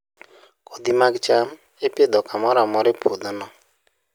Kodhi mag cham ipidho kamoro amora e puodhono.